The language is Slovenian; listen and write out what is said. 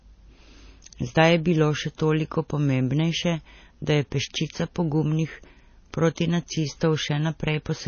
Zdaj je bilo še toliko pomembnejše, da je peščica pogumnih protinacistov še naprej